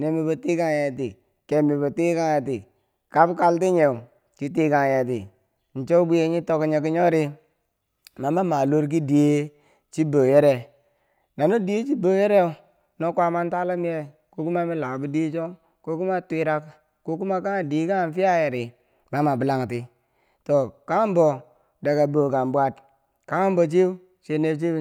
neeb mebo tikang yeti kebmibo tikang yeti kab kaltinyeu chi tikang yeti cho bwiye nyi tok nyoki nyori mama ma lor kidiye chibouyeri nano diye chibouyereu no kwaama twa lumye koku min labo diyecho ko kuma twirek ko kuma kanghen dike kanghen fiya yeri maman bilangti to kanghembo daga boo ka bwar kanghembo cheu sai neeb chebo